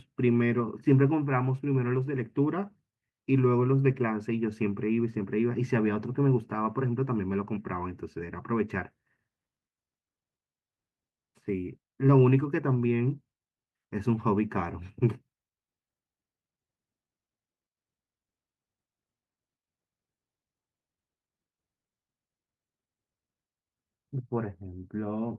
primero, siempre comprábamos primero los de lectura y luego los de clase y yo siempre iba y siempre iba. Y si había otro que me gustaba, por ejemplo, también me lo compraba, entonces era aprovechar. Sí, lo único que también es un hobby caro. Por ejemplo,